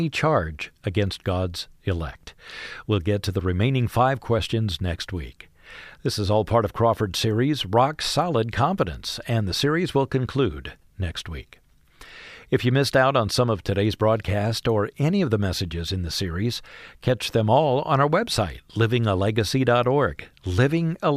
charge against God's elect? We'll get to the remaining five questions next week. This is all part of Crawford's series, Rock Solid Confidence, and the series will conclude next week. If you missed out on some of today's broadcast or any of the messages in the series, catch them all on our website, livingalegacy.org,